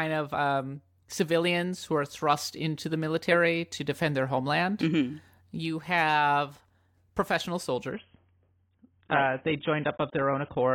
of um, civilians who are thrust into the military to defend their homeland. Mm-hmm. You have professional soldiers. Uh, right. Uh, they joined up of their own accord.